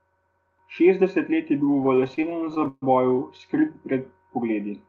Šestdeset let je bil v lesenem zaboju, skrit pred pogledi.